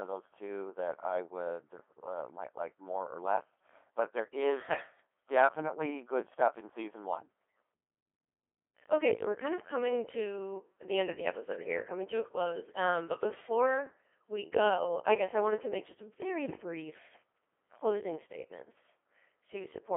of those two that I would uh, might like more or less. But there is definitely good stuff in season one. Okay, so we're kind of coming to the end of the episode here, coming to a close. Um, but before we go, I guess I wanted to make just very brief closing statements to support